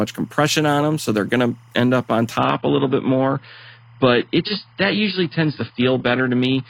much compression on them. So they're going to end up on top a little bit more. But it just, that usually tends to feel better to me.